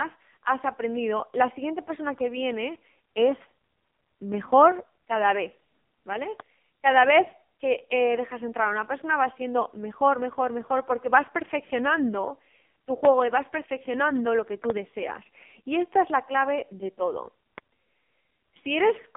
has aprendido. La siguiente persona que viene es mejor cada vez, ¿vale? Cada vez que eh, dejas entrar a una persona va siendo mejor, mejor, mejor, porque vas perfeccionando tu juego y vas perfeccionando lo que tú deseas. Y esta es la clave de todo. Si eres